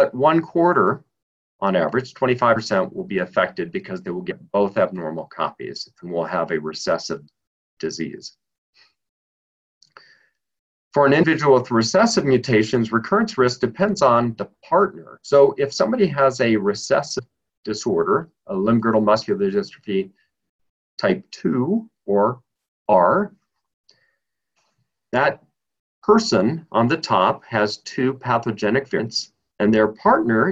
But one quarter, on average, 25% will be affected because they will get both abnormal copies and will have a recessive disease. For an individual with recessive mutations, recurrence risk depends on the partner. So if somebody has a recessive disorder, a limb girdle muscular dystrophy type 2 or R, that person on the top has two pathogenic variants, and their partner,